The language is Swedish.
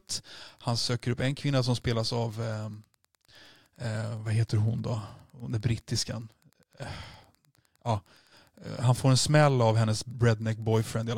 Han söker upp en kvinna som spelas av eh, eh, vad heter hon då? Hon är brittiskan. Eh, ja. Eh, han får en smäll av hennes redneck boyfriend i alla